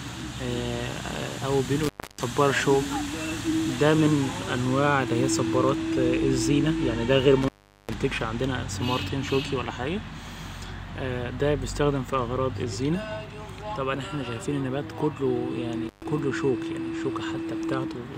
آه، أو بنقول صبار شوك ده من أنواع اللي هي صبارات الزينة يعني ده غير بينتجش عندنا سمار تين شوكي ولا حاجة آه، ده بيستخدم في أغراض الزينة طبعا احنا شايفين النبات كله يعني كله شوك يعني الشوكة حتى بتاعته